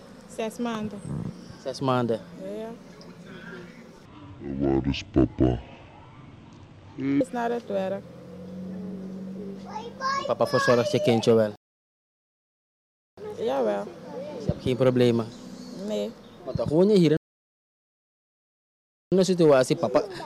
Ses mande. Ses mande. Ya. Ya waar waris papa? Es na naar Papa verzorgt je kindje wel? Jawel. Ik je geen problemen? Nee. Maar dan woon je hier in de situatie, papa.